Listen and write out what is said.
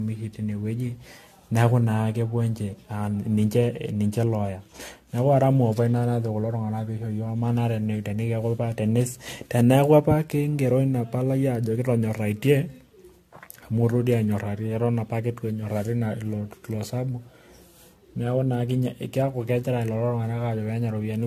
teineweji, naaku na kepo ninche, ninche looya, naaku aramu apa ina najo kulo tungana peisho yoo amaa naa, teneaku apa king'ero ina palai ajo kitonyoraitie ami doi enyorari eton apake eitu enyorari ilo osabu, naaku na kegira lelo tungana aajo peenya iropiyiani